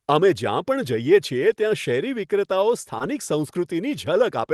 અમે જ્યાં પણ જઈએ છીએ ત્યાં શેરી વિક્રેતાઓ સ્થાનિક સંસ્કૃતિની ઝલક આપે